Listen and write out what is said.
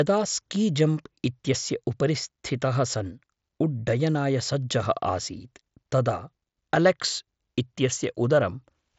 यदा स्कीजम्प् इत्यस्य उपरि स्थितः सन् उड्डयनाय सज्जः आसीत् तदा अलेक्स् इत्यस्य उदरं